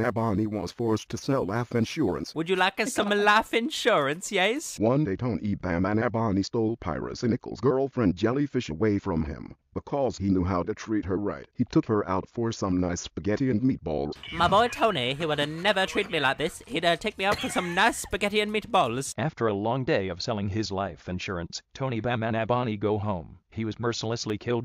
Bamanaboni was forced to sell life insurance. Would you like us some life insurance, yes? One day Tony Bamanaboni stole Pyrocynical's girlfriend Jellyfish away from him because he knew how to treat her right. He took her out for some nice spaghetti and meatballs. My boy Tony, he would have never treated me like this. He'd uh, take me out for some nice spaghetti and meatballs. After a long day of selling his life insurance, Tony Bamanaboni go home. He was mercilessly killed